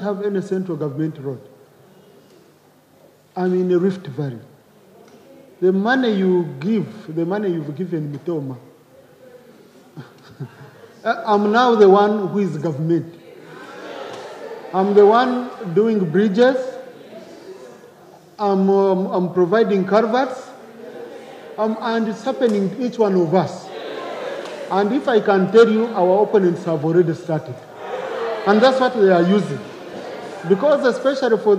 have any central government road. I'm in a Rift Valley. The money you give, the money you've given Mitooma, uh, I'm now the one who is government. I'm the one doing bridges, I'm, um, I'm providing culverts. Um, and it's happening to each one of us. And if I can tell you, our opponents have already started. And that's what they are using. Because especially for